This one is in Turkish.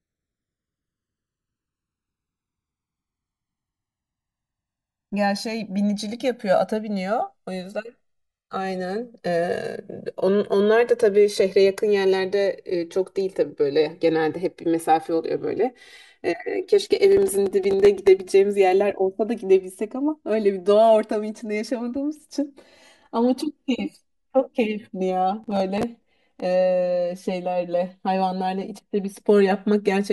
Gel şey binicilik yapıyor, ata biniyor. O yüzden Aynen. Ee, on- onlar da tabii şehre yakın yerlerde e, çok değil tabii böyle. Genelde hep bir mesafe oluyor böyle. Ee, keşke evimizin dibinde gidebileceğimiz yerler olsa da gidebilsek ama öyle bir doğa ortamı içinde yaşamadığımız için. Ama çok keyif, çok keyifli ya böyle e, şeylerle, hayvanlarla iç içe bir spor yapmak gerçekten